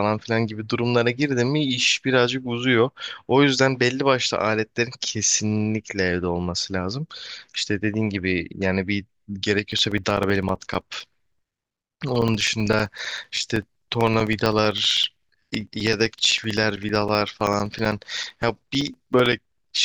falan filan gibi durumlara girdin mi iş birazcık uzuyor. O yüzden belli başlı aletlerin kesinlikle evde olması lazım. İşte dediğin gibi yani bir gerekiyorsa bir darbeli matkap. Onun dışında işte tornavidalar, y- yedek çiviler, vidalar falan filan. Ya bir böyle